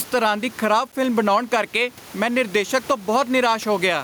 ਇਸ ਤਰ੍ਹਾਂ ਦੀ ਖ਼ਰਾਬ ਫ਼ਿਲਮ ਬਣਾਉਣ ਕਰਕੇ ਮੈ ਨਿਰਦੇਸ਼ਕ ਤੋਂ ਬਹੁਤ ਨਿਰਾਸ਼ ਹੋ ਗਿਆ।